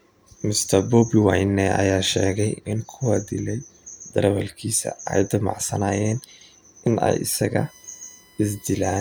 Mr Bobi Wine ayaa sheegay in kuwa dilay darawalkiisa ay damacsanaayeen in ay isaga is dilaan.